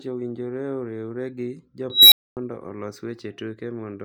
owinjore oriwre gi jpiny mondo olos weche tuke duto mondo